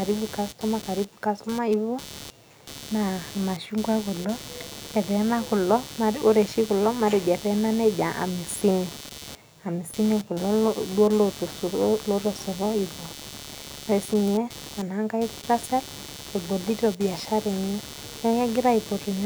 Karibu customer, Karibu customer, naa ilmashungwa kulo, eteena kulo, naa matejo ore oshi kulo eteena neija amisini. Amisini kulo lootosoto neija kulo. Ore sii ninye enakai tasat, ebolito biashara enye neaku